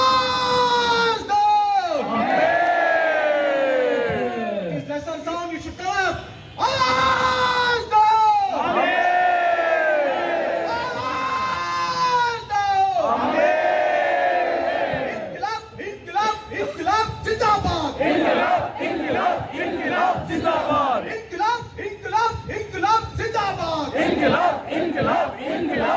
Awaz down! This lesson sound you should come up. Awaz!